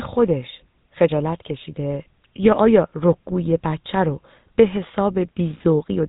خودش خجالت کشیده یا آیا رکگویی بچه رو به حساب بیزوقی و